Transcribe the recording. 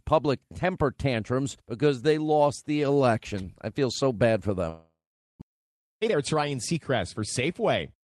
public temper tantrums because they lost the election. I feel so bad for them. Hey there, it's Ryan Seacrest for Safeway.